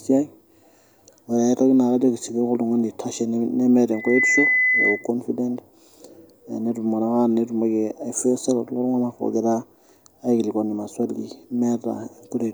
siai najoki sii pee eeku oltung'ani oitashe nemeeta enkuretishu confident naa enetum araka nemetumoki aiccessa kulo tung'anak oogira aikilikuani maswali meeta enkuretishu.